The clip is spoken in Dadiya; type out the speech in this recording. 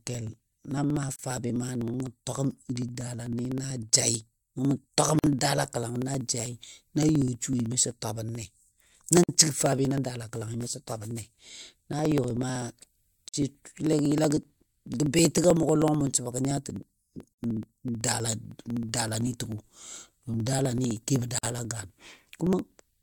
nan maa fabɨ maa nəngɔ mou twagəm iri daalani na jai nəngɔ mou twagəm daala kəlang na jai na yɔ sui miso twabənle. Na shig fabɨ nən daala kəlangɨ miso twabən le. Na yɔi ma sai swɨle gə yəla gə betəgo a mʊgɔ lɔng mʊn sə ba gɔ nya təgo daala daalani təgo daalani kebɔ daala gaan kuma